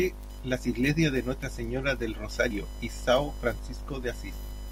las iglesias de Nuestra Señora del Rosário y São Francisco de Assis.